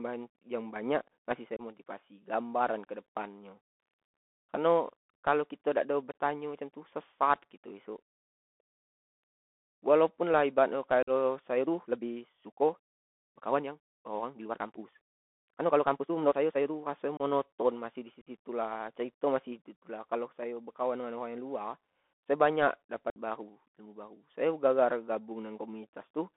yang banyak ngasih ayo motivasi gamabran sayo kedepan nyo, kareno kalo kito dak ado betanyo macam tu sesat kito, besok, walaupun lah ibarat nyo sayo tu lebih suko bekawan samo orang-oramg di luar kampus, kan kalo kampus tu sayo raso masih monoton, cerito masih sano-sano lah, itu-itu lah, kalau sayo bekawan dengan orang luar sayo banyak daptb ilmu dan pengalaman baru, sayo gara- gara bergabung dengan komunitas tu.